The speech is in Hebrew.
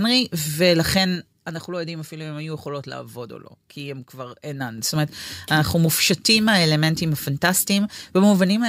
הנרי, ולכן אנחנו לא יודעים אפילו אם הן היו יכולות לעבוד או לא, כי הן כבר אינן. זאת אומרת, אנחנו מופשטים מהאלמנטים הפנטסטיים, ובמובנים